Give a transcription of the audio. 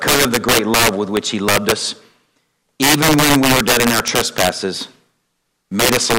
because of the great love with which He loved us, even when we were dead in our trespasses, made us